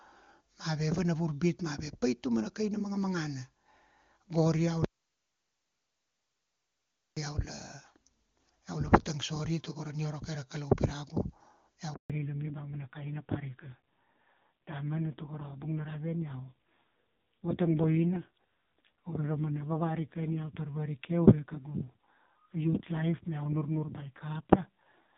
ma ve vana vurbit ma ve pait taumana kaina mangamangana. Gori iau iau la vatang sorry tago ra nioro kai ra Kalau piragu, iau gireilam ia ba aumana kaina parika. Damana tago ra bung na ravian iau vatang boina, ure ra mana vavarikai ni iau tar varike ure kaugu youth life ma iau nurnur ba i kapa,